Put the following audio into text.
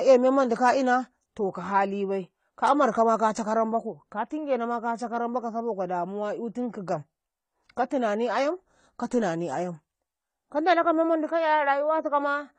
e memmandi ka ina to ka halibai, ka markama ka cakaran bako, ka tingenama ka cakaram bako, saboda damuwa ka tingenama ka cakaram bako, saboka damuwa eutinki gam, ka tani ayam, ka tani ayam kan ndala ka memmandi ka'e a rayuwa tukama